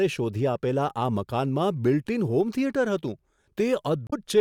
શોધી આપેલા આ મકાનમાં બિલ્ટ ઇન હોમ થિયેટર હતું. તે અદ્ભુત છે!